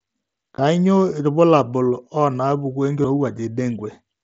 Kainyio irbulabul onaapuku enkirowuaj edengue?